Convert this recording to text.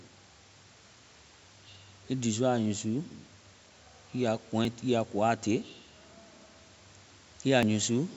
Ii disua usu i ya kuŋɛ- i ya koa te, i ya usu